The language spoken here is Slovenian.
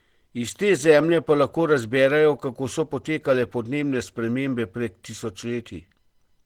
Iz te zemlje pa lahko razberejo, kako so potekale podnebne spremembe prek tisočletij.